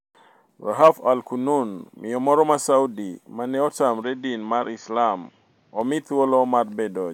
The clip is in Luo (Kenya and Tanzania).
Rahaf al-Qunun: Miyo moro ma Saudi mane otamre din mar Islam omi thuolo mar bedo